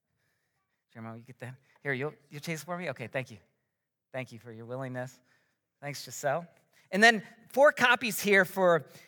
Jeremiah, you get that? Here, you'll, you chase for me? Okay, thank you. Thank you for your willingness. Thanks, Giselle. And then four copies here for